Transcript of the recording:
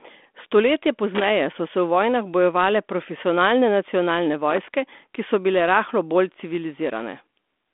Stoletje pozneje so se v vojnah bojevale profesionalne nacionalne vojske, ki so bile rahlo bolj civilizirane.